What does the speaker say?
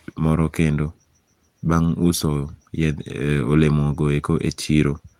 moro kendo bang' uso olemo go eko e chiro.